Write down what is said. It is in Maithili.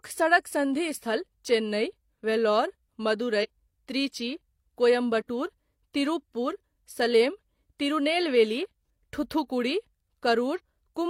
सड़क सन्धि स्थल चेन्नई, वेल्लोर, मदुरै, त्रिची, कोयम्बटूर, तिरुपपुर, सलेम, तिरुनेलवेली, ठूथुकुडी, करुर,